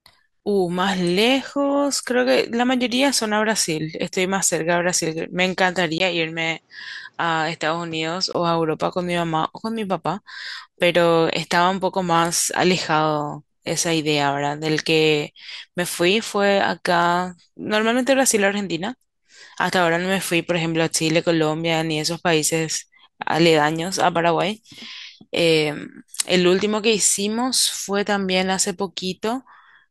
Uh, más lejos, creo que la mayoría son a Brasil. Estoy más cerca a Brasil. Me encantaría irme a Estados Unidos o a Europa con mi mamá o con mi papá, pero estaba un poco más alejado esa idea, ¿verdad? Del que me fui fue acá, normalmente Brasil o Argentina, hasta ahora no me fui, por ejemplo, a Chile, Colombia, ni esos países aledaños a Paraguay. Eh, el último que hicimos fue también hace poquito,